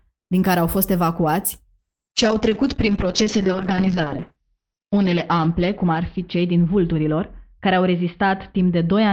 din care au fost evacuați și au trecut prin procese de organizare. Unele ample, cum ar fi cei din vulturilor, care au rezistat timp de 2 ani